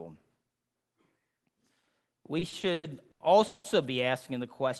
We should also be asking the question